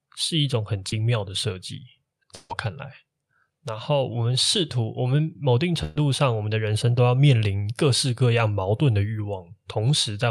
是一种很精妙的设计，在我看来。然后我们试图，我们某定程度上，我们的人生都要面临各式各样矛盾的欲望，同时在